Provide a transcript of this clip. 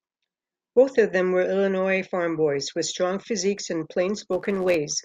Both of them were Illinois farm boys, with strong physiques and plain-spoken ways.